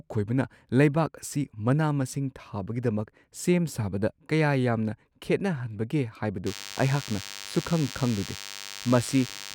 ꯂꯧꯈꯣꯏꯕꯅ ꯂꯩꯕꯥꯛ ꯑꯁꯤ ꯃꯅꯥ-ꯃꯁꯤꯡ ꯊꯥꯕꯒꯤꯗꯃꯛ ꯁꯦꯝ ꯁꯥꯕꯗ ꯀꯌꯥ ꯌꯥꯝꯅ ꯈꯦꯠꯅꯍꯟꯕꯒꯦ ꯍꯥꯏꯕꯗꯨ ꯑꯩꯍꯥꯛꯅ ꯁꯨꯛꯈꯪ-ꯈꯪꯂꯨꯗꯦ ꯫ ꯃꯁꯤ